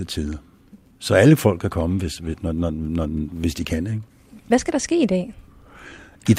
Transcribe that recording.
tider. Så alle folk kan komme, hvis, når, når, når, hvis de kan. Ikke? Hvad skal der ske i dag? I